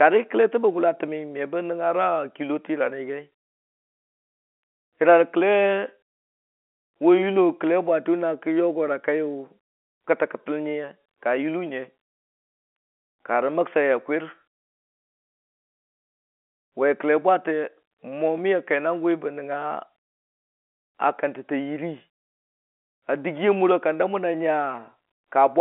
kara kəllete ba'gʊla təmmi me bə nəngnga kəllete yəra yəggai. yəra kəlle wa yʊlo kəlle bwati wʊ na ki yogora kaiyu kətəi- kətəi nye ka yulo. nye ka rə məgsai a kwir wai kəllai a bwatei mwami a kaitangwʊi bə nəngnga a kantə ta yiiri a dəggi. a mura kanda mʊ nanya. ka bwa